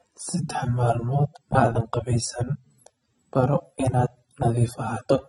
Saddex maalmood ma aadan qubaysan, baro inaad nadiif ahaato